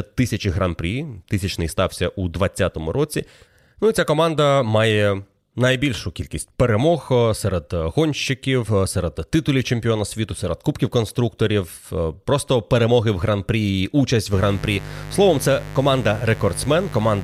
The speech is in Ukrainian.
тисячі гран-прі. Тисячний стався у 20-му році. Ну і ця команда має найбільшу кількість перемог е, серед е, гонщиків, е, серед титулів чемпіона світу, серед кубків конструкторів, просто перемоги в гран-прі, участь в гран-прі. Словом, це команда рекордсмен, команда